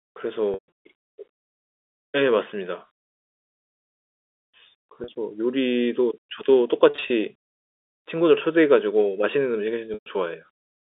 그래서, 예, 맞습니다. 그래서 요리도 저도 똑같이 친구들 초대해가지고 맛있는 음식 해주는 좋아해요.